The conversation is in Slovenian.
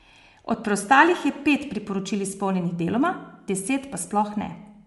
Od preostalih je pet priporočil izpolnjenih deloma, deset pa sploh ne.